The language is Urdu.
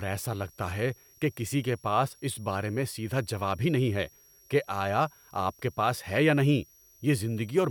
ایسا لگتا ہے کہ کسی کے پاس اس بارے میں سیدھا جواب ہی نہیں ہے کہ آیا آپ کے پاس ہے یا نہیں۔ یہ زندگی اور